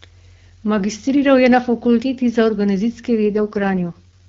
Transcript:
Magistriral je na fakulteti za organizacijske vede v Kranju.